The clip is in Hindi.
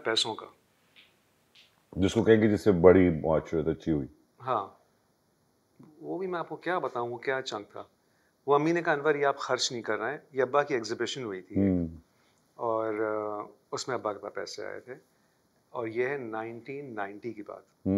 पैसों का जिसको कहेंगे जिससे बड़ी मुआशरत अच्छी हुई हाँ वो भी मैं आपको क्या बताऊँ क्या चंक था वो अम्मी ने कहा अनवर ये आप खर्च नहीं कर रहे हैं ये अब्बा की एग्जीबिशन हुई थी हम्म। और उसमें अब्बा के पास पैसे आए थे और ये है 1990 की बात